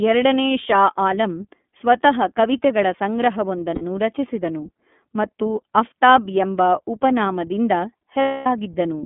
ಎರಡನೇ ಷಾ ಆಲಂ ಸ್ವತಃ ಕವಿತೆಗಳ ಸಂಗ್ರಹವೊಂದನ್ನು ರಚಿಸಿದನು ಮತ್ತು ಅಫ್ತಾಬ್ ಎಂಬ ಉಪನಾಮದಿಂದ ಹೆಸರಾಗಿದ್ದನು.